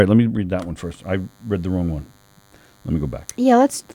right. Let me read that one first. I read the wrong one. Let me go back. Yeah, let's